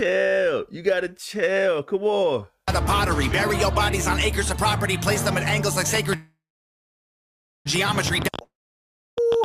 chill. You gotta chill. Come on. The pottery, bury your bodies on acres of property, place them at angles like sacred geometry. the modesty, everything I drop